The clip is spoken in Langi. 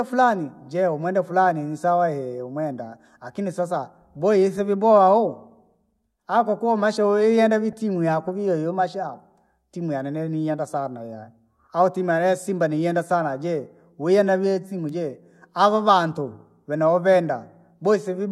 je umwenda fulani ni sawa hii wamwenda, akini sasa, booya wise vya boowa wuu, au kwakuwa umaisha wivenda vii timu yako viyohiyo vimaisha, timu yani niienda saana yaani. au timu yaani samba niiyenda sana jee? Ava vantu venee uvande, boya vise vya